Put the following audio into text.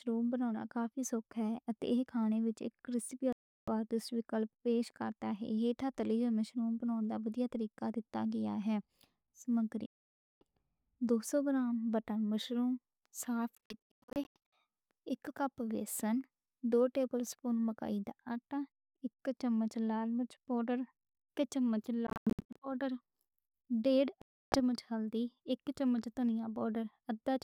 مشروم بناؤن کافی سوکھا ہے۔ اتے ایہ کھانے وچ ایک ریسپی سوادشٹ ویکلپ پیش کرتا ہے۔ ایہ تھا تلے مشروم بناؤن ودیہ طریقہ دتا گیا ہے۔ سمکری: دو سو گرام بٹن مشروم صاف کِتے ہوئے۔ اک کپ بیسن، اک ٹیبل سپون مکئی دا آٹا، اک چمچ لال مرچ پاؤڈر۔ چمچ ہلدی، چمچ دھنیا پاؤڈر، ادھا